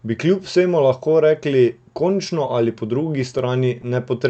Bi kljub vsemu lahko rekli končno ali po drugi strani